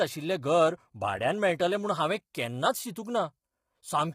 आशिल्लें घर भाड्यान मेळटले म्हूण हांवें केन्नाच चिंतूंक ना. सामकी